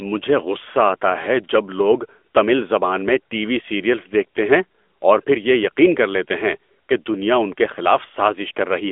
مجھے غصہ آتا ہے جب لوگ تمل زبان میں ٹی وی سیریئلز دیکھتے ہیں اور پھر یقین کر لیتے ہیں کہ دنیا ان کے خلاف سازش کر رہی